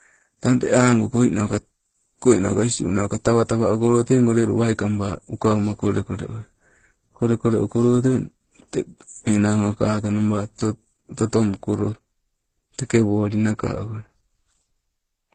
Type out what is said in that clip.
Tang te aangu koina isiunauka tawatawa agoloo tegoo lelu waika baa ukawuma kolekole uwai, kolekole ukoloo teng enang oh kaka nabaa totobukoloo teke woli naka uwai.